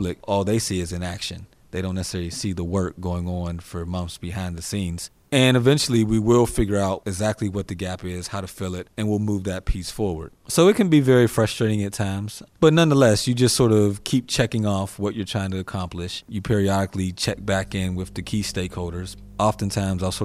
all they see is inaction they don't necessarily see the work going on for months behind the scenes and eventually, we will figure out exactly what the gap is, how to fill it, and we'll move that piece forward. So it can be very frustrating at times, but nonetheless, you just sort of keep checking off what you're trying to accomplish. You periodically check back in with the key stakeholders. Oftentimes, I'll sort